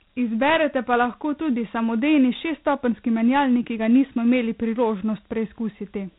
Izberete pa lahko tudi samodejni šeststopenjski menjalnik, ki ga nismo imeli priložnost preizkusiti.